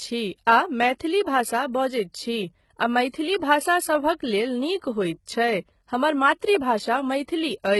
छी आ मैथिली भाषा बजैत छी, आ मैथिली भाषा सभक लेल नीक होइत छै, हमर मातृभाषा मैथिली